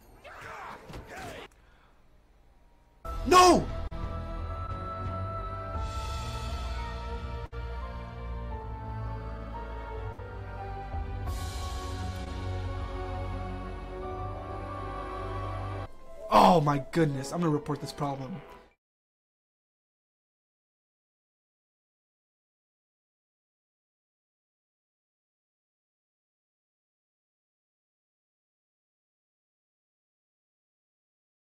No! Oh my goodness, I'm gonna report this problem.